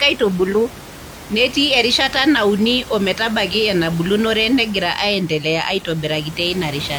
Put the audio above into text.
nkaitubulu, netii erishata nauni o metabaiki enabulunore negira aendelea aitobiraki teina rishata.